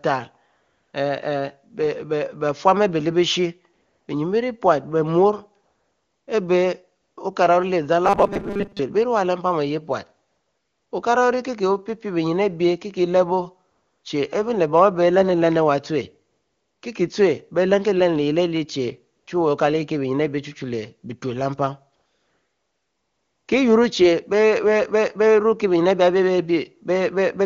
batale bie fume abieh lebeshe bie murro abieh okara orile zam-zam ope beyen abieh okara orilele zam zam ope-pe befule bieriour leh mpan okara orikieh okopepeh beyen abieh kilebo hie even leh bon abieh bele n-lelnu iue kieyuorro chie abieh-abieh rukie beyen abieh-abieh